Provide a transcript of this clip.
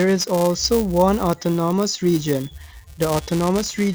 is also one autonomous region, the Autonomous Region